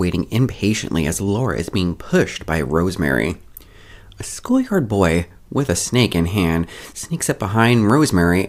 waiting impatiently as Laura is being pushed by Rosemary. A schoolyard boy with a snake in hand sneaks up behind Rosemary,